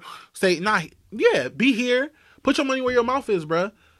say not? Yeah, be here. Put your money where your mouth is, bruh.